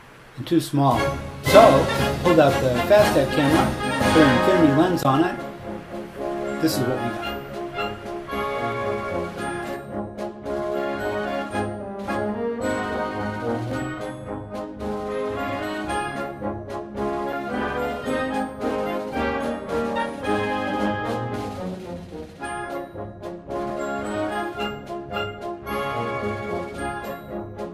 and too small. So, I pulled out the Fastec camera, put an infinity lens on it. This is what we got.